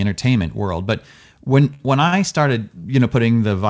entertainment world, but when when I started, you know, putting the